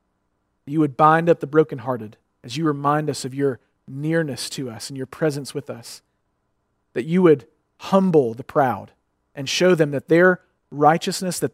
That you would bind up the brokenhearted as you remind us of your nearness to us and your presence with us, that you would humble the proud and show them that their righteousness, that